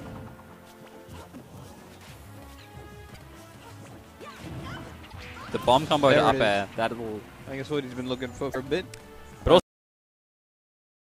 the bomb combo there to up air, that'll... I guess what he's been looking for a bit. But also